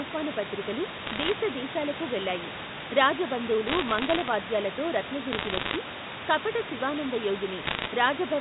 ఆహ్వాన పత్రికలు, దేశదేశాలకూ వెళ్లాయి రాజబంధువులు మంగళవాద్యాలతో రత్నగిరికివచ్చి, కపట శివానందయోగిని,